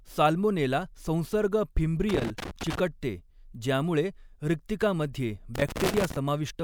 salmonella संसर्ग fimbrial चिकटते ज्यामुळे रिक्तिकामध्ये बॅक्टेरिया समाविष्ट